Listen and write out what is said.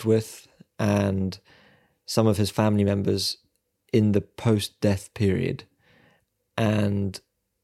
with and some of his family members in the post death period. And